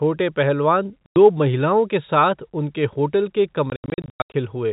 छोटे पहलवान दो महिलाओं के साथ उनके होटल के कमरे में दाखिल हुए।